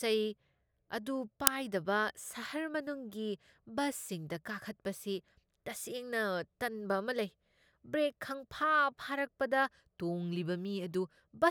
ꯆꯩ ꯑꯗꯨ ꯄꯥꯏꯗꯕ ꯁꯍꯔ ꯃꯅꯨꯡꯒꯤ ꯕꯁꯁꯤꯡꯗ ꯀꯥꯈꯠꯄꯁꯤ ꯇꯁꯦꯡꯅ ꯇꯟꯕ ꯑꯃ ꯂꯩ꯫ ꯕ꯭ꯔꯦꯛ ꯈꯪꯐꯥ ꯐꯥꯔꯛꯄꯗ ꯇꯣꯡꯂꯤꯕ ꯃꯤ ꯑꯗꯨ